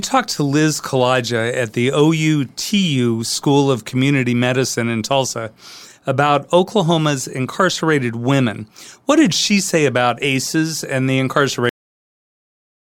talked to Liz Kalaja at the OUTU School of Community Medicine in Tulsa about Oklahoma's incarcerated women. What did she say about ACEs and the incarceration Sure.